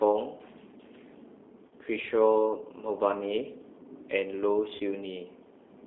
Fong Kishore Mahbubani and Low Siew Nghee